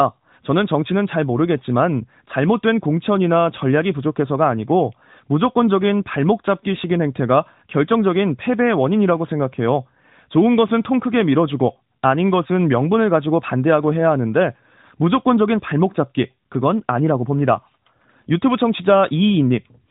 저는 정치는 잘 모르겠지만 잘못된 공천이나 전략이 부족해서가 아니고 무조건적인 발목 잡기식인 행태가 결정적인 패배의 원인이라고 생각해요. 좋은 것은 통 크게 밀어주고 아닌 것은 명분을 가지고 반대하고 해야 하는데 무조건적인 발목 잡기 그건 아니라고 봅니다. 유튜브 청취자 이이님